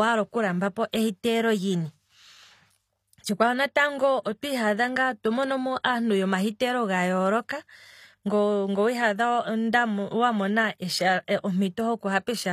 owaala oku lambapo ehiteelo lyini, otshikwawo natango otwii hadha to monomo aantu yoma hiteelo ga yooloka, nge owiihadha wa mona ompito hoku ha peshala